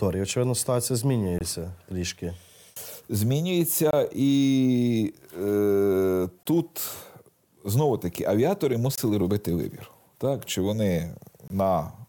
очевидно, ситуація змінюється трішки. Змінюється і е, тут знову таки авіатори мусили робити вибір. Так? Чи вони на